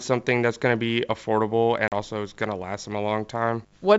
something that's going to be affordable and also is going to last them a long time. What's